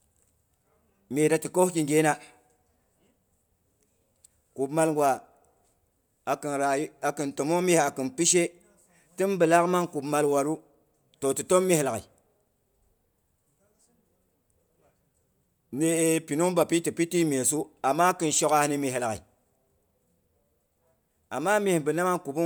mye da ti koh ki ghena. Kubmal gwa a kin ra- akin tomong mye a kin pishe tinbilaak mang kubmal waru, toh ti tom myehi laghai ni e pinung bapi to pin de kyogha ni mye lagghaiyu. Amma ti pikin shogha myes laghai amma mye bina mang kubung